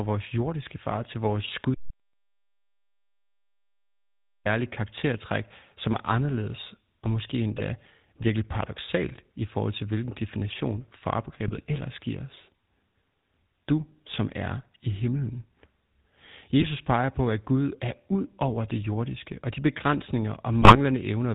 vores jordiske far til vores særlig karaktertræk, som er anderledes og måske endda virkelig paradoxalt i forhold til, hvilken definition farbegrebet ellers giver os. Du, som er i himlen. Jesus peger på, at Gud er ud over det jordiske, og de begrænsninger og manglende evner,